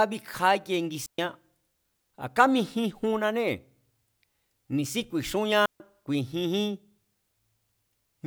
kábíkja íkie ngisiaán, a̱ kamijinnanée̱ ni̱sí ku̱i̱xúnñá ku̱i̱jinjín,